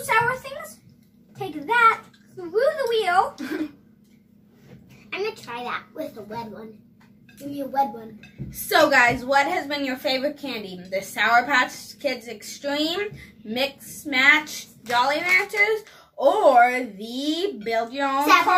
sour things, take that through the wheel. I'm going to try that with the red one. Give me a red one. So, guys, what has been your favorite candy? The Sour Patch Kids Extreme, Mix Match Jolly Ranchers, or the build your own Sour card